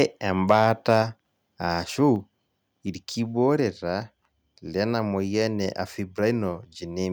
ebaata aashu irkibooreta lena moyian e afibrinogenemia